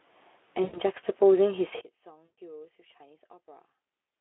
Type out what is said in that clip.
and juxtaposing his hit song Heroes with Chinese opera